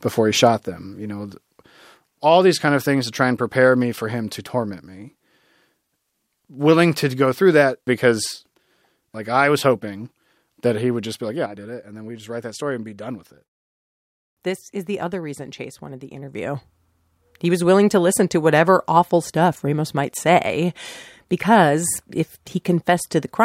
before he shot them? You know, all these kind of things to try and prepare me for him to torment me. Willing to go through that because, like, I was hoping that he would just be like, yeah, I did it. And then we just write that story and be done with it. This is the other reason Chase wanted the interview. He was willing to listen to whatever awful stuff Ramos might say, because if he confessed to the